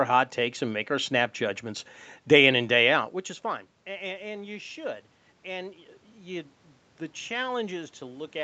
hot takes and make our snap judgments day in and day out, which is fine. And, and you should. And you, the challenge is to look